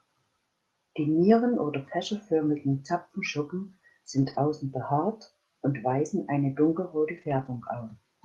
Die nieren- oder fächerförmigen Zapfenschuppen sind außen behaart und weisen eine dunkelrote Färbung auf.